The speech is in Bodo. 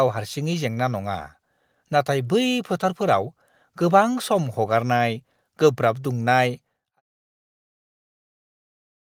गाव हारसिङै जेंना नङा, नाथाय बै फोथारफोराव गोबां सम हगारनाय, गोब्राब दुंनाय आरो मेंनायखौ सहायनाय, आंनि